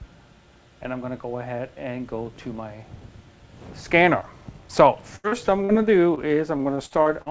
And I'm going to go ahead and go to my scanner. So first I'm going to do is I'm going to start on